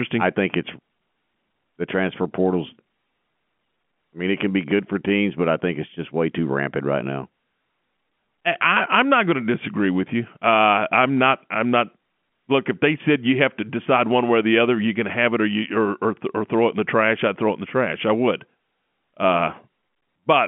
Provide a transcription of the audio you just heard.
I think it's the transfer portals. I mean, it can be good for teams, but I think it's just way too rampant right now. I, am not going to disagree with you. Uh, I'm not. I'm not. Look, if they said you have to decide one way or the other, you can have it or you or or, th- or throw it in the trash. I'd throw it in the trash. I would. Uh, but